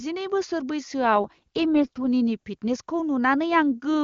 बोसोर बैसोयाव एमएस धनीनि फिटनेसखौ नुनानै आं